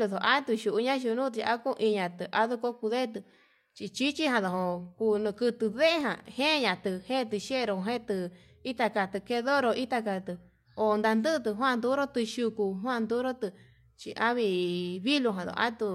chí atuu kuña kino'o chi akuu iñatuu ando'o tukude chichi jando'o, kunuu kutu veján jenñatu jetixhero jetuu ikatu njedo'o donro itakatu andandutu njuan onró tui xhuku njuan ndoró tuu xhi avii vilujan chí anduu